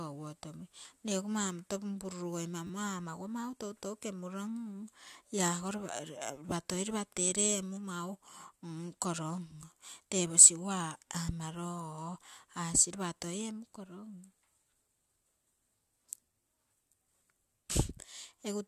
toguo to mui mne egu mau monto pumpururugoimamo aamaguo mau toutou kemurom, ia ogo lopa tee muu toi kolom oo teposigu amaro oo asii lopa tee emu toi kolom oo egu